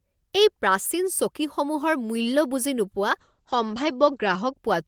এই প্ৰাচীন চকীসমূহৰ মূল্য বুজি নোপোৱা সম্ভাব্য গ্ৰাহক পোৱাটো